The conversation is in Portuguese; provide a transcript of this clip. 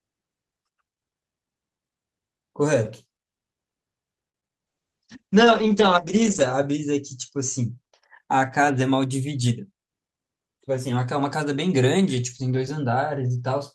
correto. Não, então, a brisa, a brisa é que, tipo assim, a casa é mal dividida. Tipo assim, é uma ca- uma casa bem grande, tipo, tem dois andares e tal.